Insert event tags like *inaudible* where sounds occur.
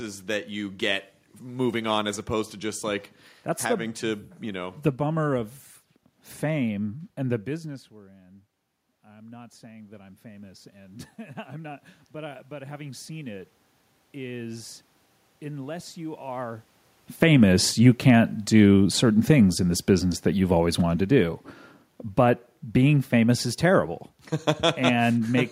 that you get moving on, as opposed to just like That's the- having to, you know, the bummer of fame and the business we're in i'm not saying that i'm famous and *laughs* i'm not but I, but having seen it is unless you are famous, you can't do certain things in this business that you've always wanted to do. But being famous is terrible *laughs* and makes